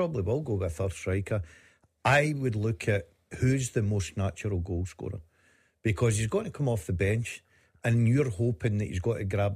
probably will go with a third striker, I would look at who's the most natural goal scorer because he's going to come off the bench, and you're hoping that he's going to grab